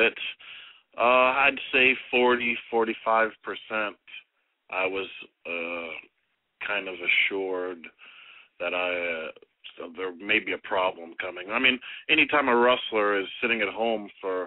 bit. Uh, I'd say 40, 45 percent I was uh, kind of assured that I uh, so there may be a problem coming. I mean, anytime a wrestler is sitting at home for